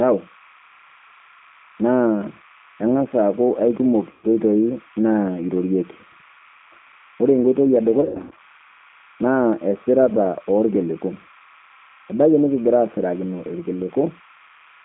naa aing'as aaku aikumook nkotoi nairoreki. Ore nkotoi e dukuya naa esiraata e nkilikuu ibaaki nikigira asirakino elkilikuu